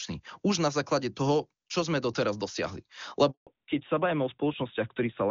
Už na základe toho čo sme doteraz dosiahli. Lebo keď sa bavíme o spoločnostiach, ktorí sa